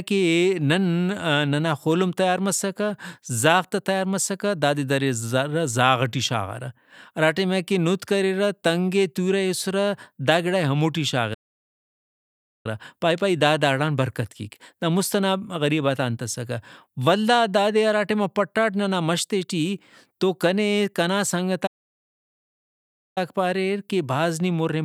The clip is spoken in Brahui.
کہ نن ننا خولم تیار مسکہ زاغ تہ تیار مسکہ دادے دریسہ زاغ ٹی شاخارہ۔ ہراٹائما کہ نُت کریرہ تنگے تورہ ہیسُرہ داگڑائے ہموٹی شاغرہ۔ پائے پائے دا داڑان برکت کیک۔ دا مُست ئنا غریباتا انت اسکہ ولدا دادے ہراٹائما پٹاٹ ننا مش تے ٹی تو کنے کنا سنگتاک پاریر کہ بھاز نی مُر